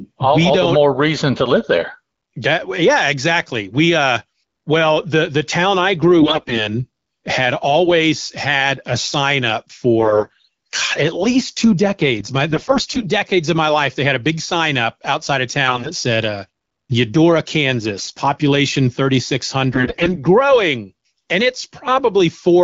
all, we all don't, more reason to live there. That, yeah, exactly. We uh, well, the the town I grew up in had always had a sign up for God, at least two decades. My the first two decades of my life, they had a big sign up outside of town that said uh, Eudora, Kansas, population 3,600 and growing. And it's probably four